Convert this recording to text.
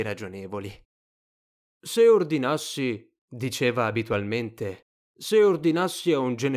ragionevoli. Se ordinassi Diceva abitualmente Se ordinassi a un